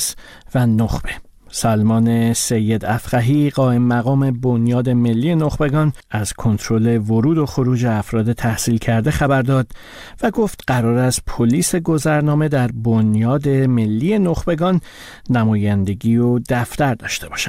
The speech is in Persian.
و نخبه سلمان سید افقهی قائم مقام بنیاد ملی نخبگان از کنترل ورود و خروج افراد تحصیل کرده خبر داد و گفت قرار است پلیس گذرنامه در بنیاد ملی نخبگان نمایندگی و دفتر داشته باشد